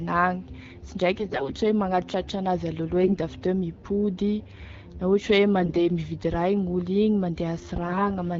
agny sindraiky izy da ohatry hoe magnatitratitry an'azy alohaloha agny da avy teo mipody, na ohatry hoe mandeha mividy raha igny olo igny mandeha ansiragna,